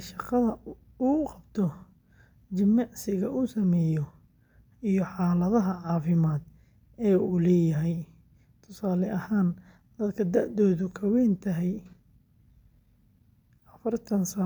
shaqada uu qabto, jimicsiga uu sameeyo, iyo xaaladaha caafimaad ee uu leeyahay. Tusaale ahaan, dadka da'doodu ka weyn tahay afartaan sano